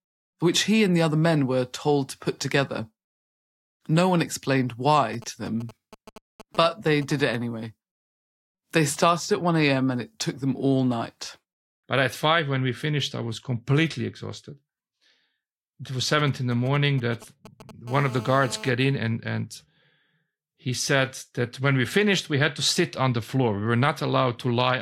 which he and the other men were told to put together. No one explained why to them, but they did it anyway. They started at 1 a.m. and it took them all night. But at five, when we finished, I was completely exhausted. It was seven in the morning that one of the guards get in and and he said that when we finished, we had to sit on the floor. We were not allowed to lie